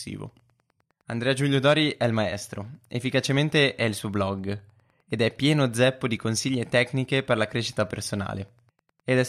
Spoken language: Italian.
Andrea Giulio Dori è il maestro, efficacemente è il suo blog ed è pieno zeppo di consigli e tecniche per la crescita personale. Ed è